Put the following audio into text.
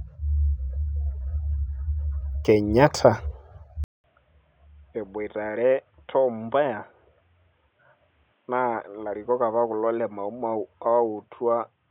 Kenyatta, eboitare Tom Mboya, naa ilarikok apa kulo le Maumau oautua